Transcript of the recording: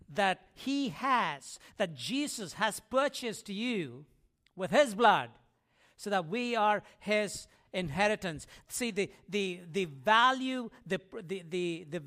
That he has, that Jesus has purchased you with his blood so that we are his inheritance. See, the, the, the, value, the, the, the, the